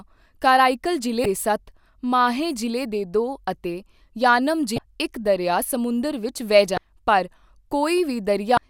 ਕਰਾਈਕਲ ਜ਼ਿਲ੍ਹੇ ਦੇ ਸੱਤ, ਮਾਹੇ ਜ਼ਿਲ੍ਹੇ ਦੇ ਦੋ ਅਤੇ ਯਾਨਮ ਜ਼ਿਲ੍ਹੇ ਇੱਕ ਦਰਿਆ ਸਮੁੰਦਰ ਵਿੱਚ ਵਹਿ ਪਰ ਕੋਈ ਵੀ ਦਰਿਆ